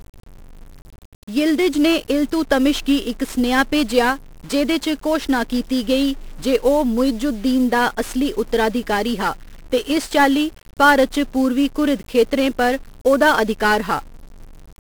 Yildiz ने Iltutmish गी इक सनेहा भेजेआ, जेह्‌‌‌दे च घोशना कीती गेई जे ओह्‌‌ मुइजुद् दीन दा असली उत्तराधिकारी हा ते इस चाल्ली, भारत च पूर्वी घुरिद खेतरें पर ओह्‌‌‌दा अधिकार हा।